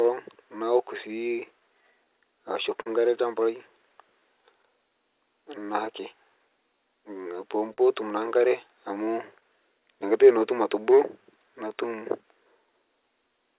naook sii aoshoki nkaare lshambai naake, pootuum naa nkaare amu enia nkaatai naa atuum atubuluu natuum,